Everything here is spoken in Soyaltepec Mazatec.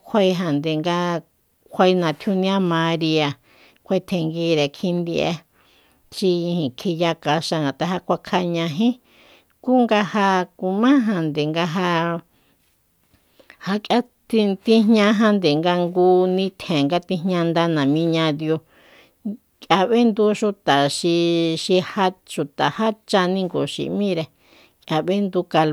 kjuae jande nga kjuae natjunia maria kjuae tjenguire kjindi'e xi kjiya kaxa ngata'a kuakjañají kú nga ja kumájande nga ja- ja k'ia ti- tijñajande nga ngu nitjen nga tijñanda namíña diu k'ia b'endu xuta xi já xuta cha ninguxi míre kía b'endu